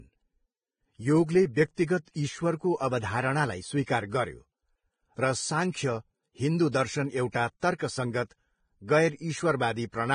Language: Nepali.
योगले व्यक्तिगत ईश्वरको अवधारणालाई स्वीकार गऱ्यो र साङ्ख्य हिन्दु दर्शन एउटा तर्कसङ्गत, गैर इश्वरवादी